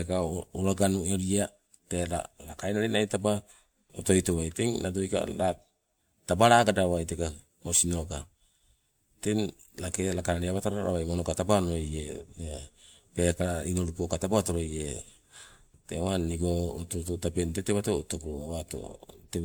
olowa ganoelia, tee la lakainale nai taaba oto towai, teng nadoika tabba lagadawai teka osinoka. Teng lake lakainale awa talalawa moroka taba onoie, peekala inulupoka taba otoloie. Tewang nigo oto oto tabeng tee tewato otoko awato tewo